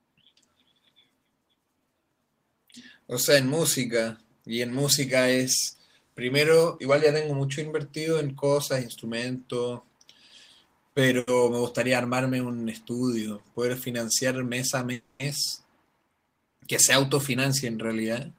O sea, en música. Y en música es, primero, igual ya tengo mucho invertido en cosas, instrumentos, pero me gustaría armarme un estudio, poder financiar mes a mes, que se autofinancie en realidad.